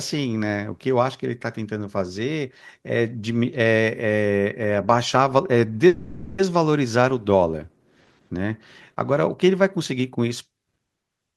assim, né, o que eu acho que ele está tentando fazer é, dimi- é, é, é abaixar, va- é desvalorizar o dólar, né? Agora, o que ele vai conseguir com isso?